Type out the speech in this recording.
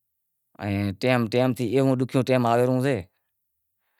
ائیں ٹیم ٹیم تھی گیو، ڈوکھیو ٹیم آوے ریو سے،